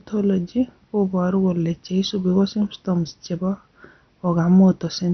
ontology koboru kole cheisubi ko symptoms chebo okamoto